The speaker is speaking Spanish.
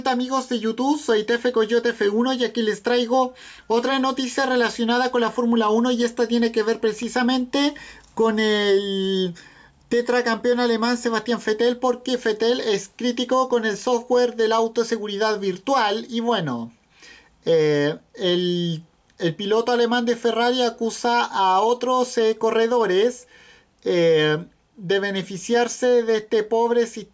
amigos de YouTube? Soy TF Coyote 1 y aquí les traigo otra noticia relacionada con la Fórmula 1 y esta tiene que ver precisamente con el tetracampeón alemán Sebastián Fettel. porque Vettel es crítico con el software de la autoseguridad virtual y bueno, eh, el, piloto alemán de Ferrari acusa a otros eh, corredores eh, de beneficiarse de este pobre sistema